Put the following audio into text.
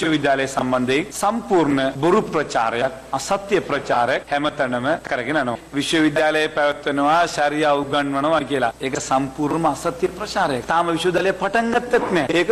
විශ්වවිද්‍යාලය සම්බන්ධයෙන් සම්පූර්ණ බොරු ප්‍රචාරයක් අසත්‍ය ප්‍රචාරයක් හැමතැනම කරගෙන යනවා විශ්වවිද්‍යාලයේ පැවැත්වෙනවා ශරියා උගන්වනවා කියලා ඒක සම්පූර්ණම අසත්‍ය ප්‍රචාරයක් තාම විශ්වවිද්‍යාලය පටන් ගත්තත් නෑ ඒක